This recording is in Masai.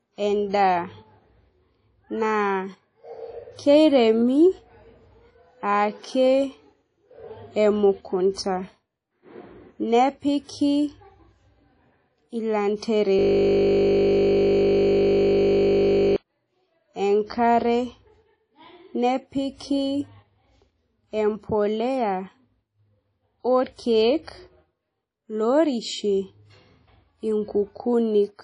endaa naa keiremi ake emkunta nepiki ilanterera, enkare , nepiki empolea orkiek lorishie inkukunik